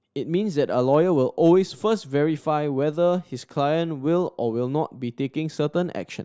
it means that a lawyer will always first verify whether his client will or will not be taking certain action